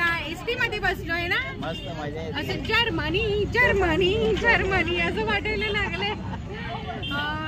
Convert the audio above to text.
ST मध्ये बसलोय ना मस्त मजा असं जर्मनी जर्मनी जर्मनी असं वाटायला लागलंय